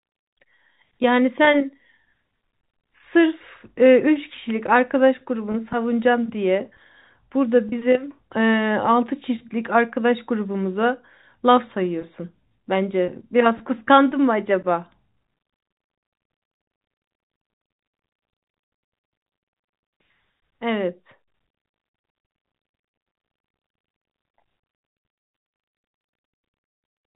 Yani sen Sırf e, üç kişilik arkadaş grubunu savunacağım diye burada bizim e, altı çiftlik arkadaş grubumuza laf sayıyorsun. Bence biraz kıskandın mı acaba? Evet.